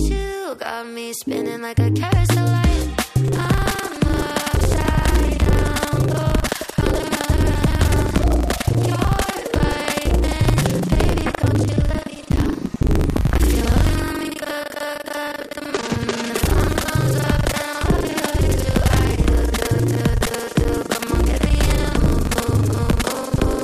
you got me spinning like a cat.